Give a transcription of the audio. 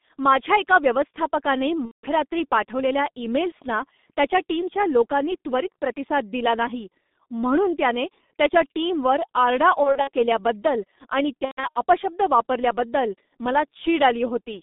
माझ्या एका व्यवस्थापकाने मध्यरात्री पाठवलेल्या ईमेल्सना त्याच्या टीमच्या लोकांनी त्वरित प्रतिसाद दिला नाही म्हणून त्याने त्याच्या टीमवर आरडाओरडा केल्याबद्दल आणि त्यांना अपशब्द वापरल्याबद्दल मला चीड आली होती.